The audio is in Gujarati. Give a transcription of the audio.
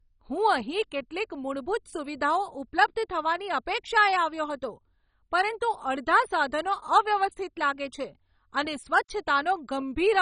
"હું અહીં કેટલીક મૂળભૂત સુવિધાઓ ઉપલબ્ધ થવાની અપેક્ષાએ આવ્યો હતો, પરંતુ અડધા સાધનો અવ્યવસ્થિત લાગે છે, અને સ્વચ્છતાનો ગંભીર